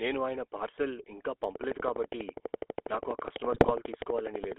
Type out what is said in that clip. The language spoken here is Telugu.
నేను ఆయన పార్సల్ ఇంకా పంపలేదు కాబట్టి నాకు ఆ కస్టమర్ కాల్ తీస్కోవాలని లేదు.